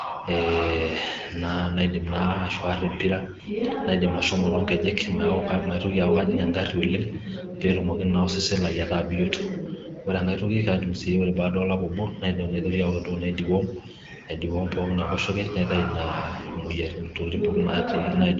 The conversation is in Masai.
ee naidima ashu aar empira naidim ashomo too ng'ejek neaku maitoki aaku kajing' egarri oleng' peetumoki naa osesen Lai ataa bioto, ore enkangae toki Kajo sii ore peaky baada olapa obo nanyok aing'oru naidiom , aidiwom kewan arashu aitayu nena tokitin pookin natii